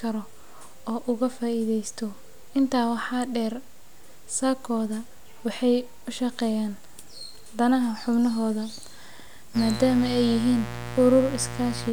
karo oo uu ka faa’iidaysto. Intaa waxaa dheer, SACCO-da waxay u shaqeeyaan danaha xubnahooda, maadaama ay yihiin urur iskaashi